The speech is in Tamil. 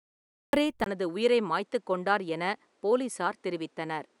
அவரே தனது உயிரை மாய்த்துக் கொண்டார் எனப் போலீசார் தெரிவித்தனர்.